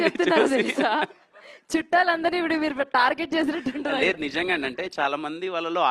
చుట్టాలందరూ ఇప్పుడు మీరు టార్గెట్ చేసినట్టు లేదు నిజంగా అంటే చాలా మంది వాళ్ళలో